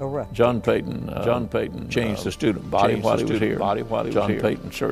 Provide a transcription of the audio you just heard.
erupted. John Peyton uh, changed the student body while he was here.